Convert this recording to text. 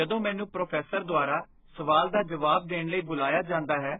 ਜਦੋਂ ਮੈਨੂੰ ਪ੍ਰੋਫੈਸਰ ਦੁਆਰਾ ਸਵਾਲ ਦਾ ਜਵਾਬ ਦੇਣ ਲਈ ਬੁਲਾਇਆ ਜਾਂਦਾ ਹੈ